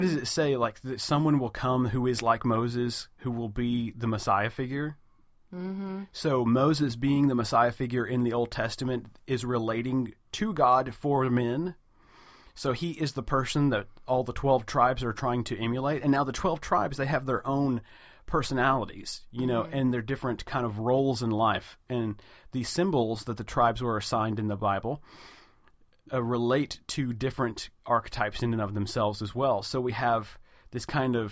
does it say like that someone will come who is like moses who will be the messiah figure Mm-hmm. So Moses, being the Messiah figure in the Old Testament, is relating to God for men. So he is the person that all the 12 tribes are trying to emulate. And now the 12 tribes, they have their own personalities, you know, mm-hmm. and their different kind of roles in life. And the symbols that the tribes were assigned in the Bible uh, relate to different archetypes in and of themselves as well. So we have this kind of